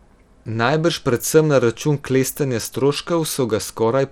Najbrž predvsem na račun klestenja stroškov so ga skoraj